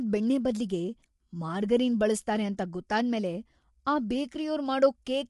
ಬೆಣ್ಣೆ ಬದ್ಲಿಗೆ ಮಾರ್ಗರೀನ್ ಬಳ್ಸ್ತಾರೆ ಅಂತ ಗೊತ್ತಾದ್ಮೇಲೆ ಆ ಬೇಕ್ರಿಯೋರ್ ಮಾಡೋ ಕೇಕ್